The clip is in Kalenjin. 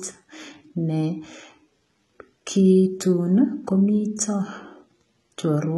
ne ki tuun ii ko mitaa chorua